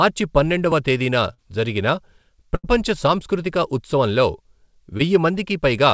మార్చి పన్నెండవ తేదీన జరిగిన ప్రపంచ సాంస్కృతిక ఉత్సవంలో, వెయ్యి మందికి పైగా